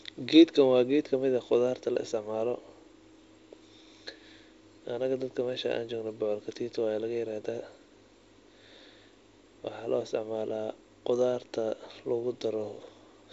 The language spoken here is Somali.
Gedkan wa kamid gedaha laisticmalo meesha anaga jogno waxa lagadaha bocor katito. Waxa loisticmla qudarta lugudaro